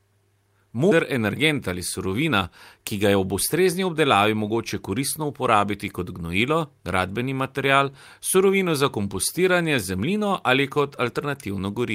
Mulj sicer energent ali surovina, ki ga je ob ustrezni obdelavi mogoče koristno uporabiti kot gnojilo, gradbeni material, surovino za kompostiranje, zemljino ali kot alternativno